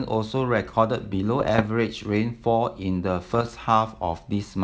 also recorded below average rainfall in the first half of this